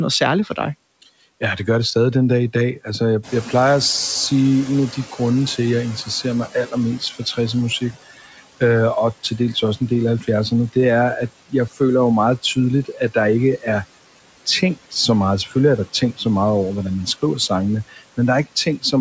noget særligt for dig. Ja, det gør det stadig den dag i dag. Altså, jeg, jeg plejer at sige, at en af de grunde til, at jeg interesserer mig allermest for 60'er musik, øh, og til dels også en del af 70'erne, det er, at jeg føler jo meget tydeligt, at der ikke er tænkt så meget. Selvfølgelig er der tænkt så meget over, hvordan man skriver sangene, men der er ikke tænkt så